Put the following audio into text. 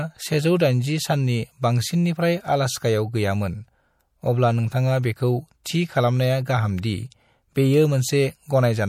180 सान्नि बांसिन्निफ्राय अलास्कायाव गैयामोन, अब्ला नोंथाङा बेखौ थि खालामनाया गाहाम दि बेयो मोनसे गनायजानाय